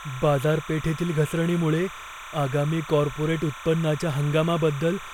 बाजारपेठेतील घसरणीमुळे आगामी कॉर्पोरेट उत्पन्नाच्या हंगामाबद्दल